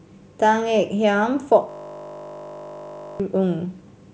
Tan Ean Kiam Fock Ng